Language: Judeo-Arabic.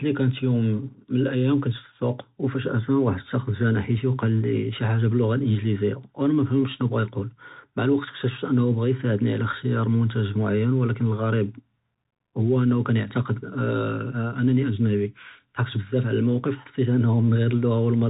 לי כאנת יואם מן אלאייאם כּנת פי אלסוק ופג׳אה ואחד שׁח׳ס ג׳א נחיתי וקאל לי שי חאג׳ה בלוג׳ה English ואנא מא מפֿהמתש שנו בקא יקול, מעא אלוקת כתשׁפְת אנה בְע׳י יסאַעדני עלא אכתיאר מונת׳׳ג מָעְיִן ולכּן אלע׳ריב הו אנה כאן יעתקד אנה אני אג׳נבי, ד׳חכת בּזַאפ עלא אלמוקף חְסִית אנהום מן ע׳יר אללוג׳ה